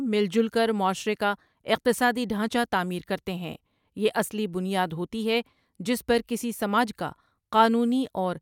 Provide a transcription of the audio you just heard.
مل جل کر معاشر ے کا اقتصادی ڈھانچہ تعمیر کرتے ہیں یہ اصلی بنیاد ہوتی ہے جس پر کسی سماج کا قانونی اورو